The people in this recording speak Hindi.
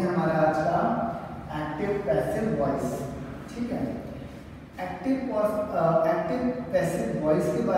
है हमारा आज का एक्टिव पैसिव वॉइस ठीक है एक्टिव एक्टिव पैसिव वॉइस के बारे